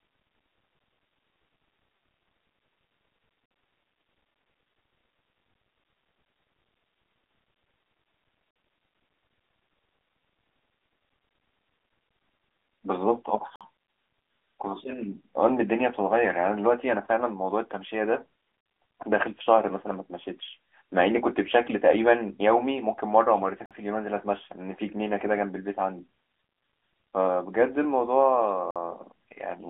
بالظبط اه خصوصا ان الدنيا بتتغير يعني أنا دلوقتي انا فعلا موضوع التمشيه ده داخل في شهر مثلا ما اتمشيتش مع اني كنت بشكل تقريبا يومي ممكن مره او مرتين في اليوم انزل اتمشى لان في جنينه كده جنب البيت عندي فبجد الموضوع يعني